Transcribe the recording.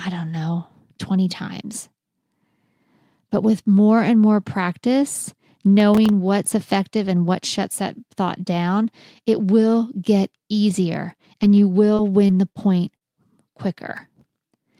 I don't know, 20 times. But with more and more practice, knowing what's effective and what shuts that thought down, it will get easier and you will win the point quicker.